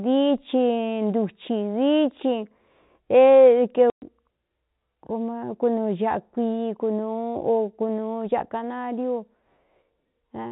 dií ci ntuci dií ci ékmɨ kunuu aꞌa kui kunūu o kunūu aꞌa kanariu